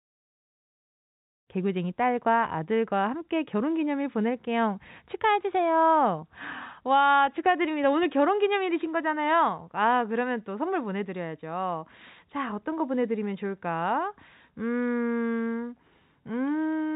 받았지만, 현재는 개구쟁이 딸과 아들과 함께 결혼기념일 보낼게요. 축하해주세요. 와, 축하드립니다. 오늘 결혼기념일이신 거잖아요. 아, 그러면 또 선물 보내드려야죠. 자, 어떤 거 보내드리면 좋을까? 음, 음,